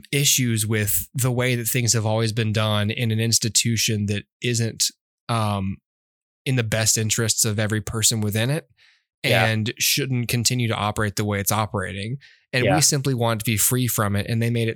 issues with the way that things have always been done in an institution that isn't um, in the best interests of every person within it and yeah. shouldn't continue to operate the way it's operating. And yeah. we simply wanted to be free from it. And they made it